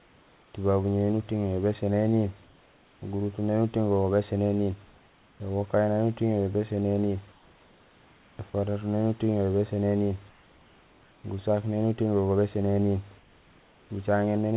étubabuño éni uting yo, yo béséni éniin, guruto éni uting go, go béséni éniin, éwokay éni uting yo, yo béséni éniin, éfatato néni uting yo, yo béséni éniin, gusaak néni uting go, go béséni éniin, bucaŋéén éni